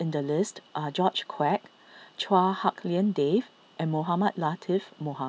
in the list are George Quek Chua Hak Lien Dave and Mohamed Latiff Mohamed